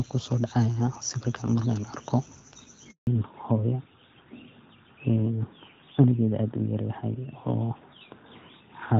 kusoo dhacaya sawirkan markan arko en hoyoo en cunugeeda aad uyar yahay oo xalad